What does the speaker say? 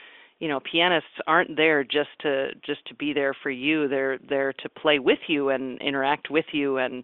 you know pianists aren't there just to just to be there for you they're there to play with you and interact with you and